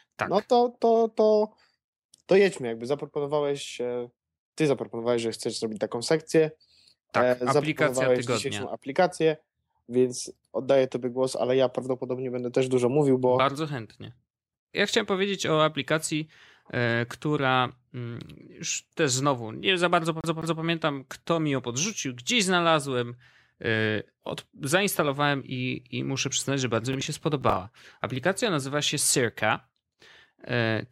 Tak. No to, to, to, to jedźmy. Jakby zaproponowałeś, e, ty zaproponowałeś, że chcesz zrobić taką sekcję. Tak, e, aplikacja tygodnia. dzisiejszą aplikację więc oddaję Tobie głos, ale ja prawdopodobnie będę też dużo mówił, bo. Bardzo chętnie. Ja chciałem powiedzieć o aplikacji, e, która mm, już też znowu nie za bardzo pamiętam, kto mi ją podrzucił, gdzieś znalazłem. E, od, zainstalowałem i, i muszę przyznać, że bardzo mi się spodobała. Aplikacja nazywa się Circa. E,